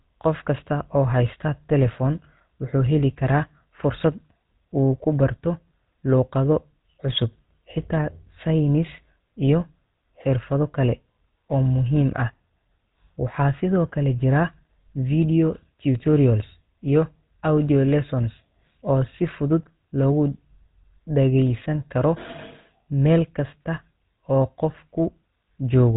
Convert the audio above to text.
Qof kasta oo haysta telephone wuxuu heli karaa fursad uu ku barto luqado cusub, xisaab, saynis, iyo xirfado kale oo muhiim ah. Waxaa sidoo kale jira video tutorials iyo audio lessons oo si fudud loogu dhageysan karo meel kasta oo qofku joogo,